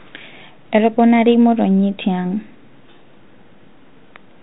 etoponari imotonyi tiang